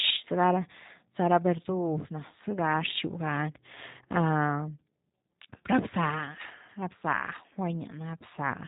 zega ra verdur na zega rxiu gani, ra bza-ra bza guenias na bza